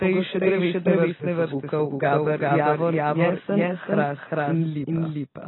Najpogostejše drevesne vrste so bukev, gaber, javor, jesen, hrast in lipa.